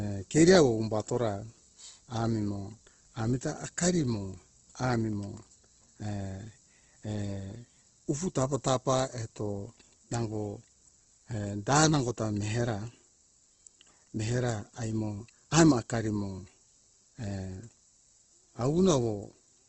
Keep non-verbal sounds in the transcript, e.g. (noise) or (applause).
(hesitation) keriawo umbatora amimo amita hakarimo amimo (hesitation) ufu tapa tapa eto nango (hesitation) da nango ta mihera mihera aimo aimo hakarimo (hesitation) aunowo